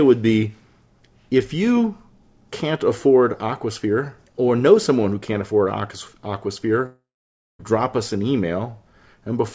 would be if you can't afford Aquasphere or know someone who can't afford Aquasphere, drop us an email? And before